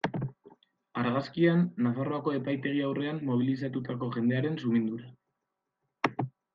Argazkian, Nafarroako epaitegi aurrean mobilizatutako jendearen sumindura.